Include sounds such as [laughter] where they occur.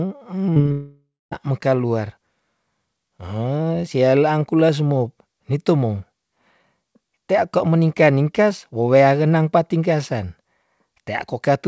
[hesitation] mo kaluar heh sia alang kula sumop nitu mo, tea ko meningka- ningkas wo wea genang pating kasan tea koka tu